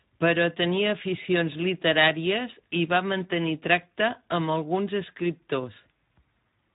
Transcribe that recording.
Però tenia aficions literàries i va mantenir tracte amb alguns escriptors.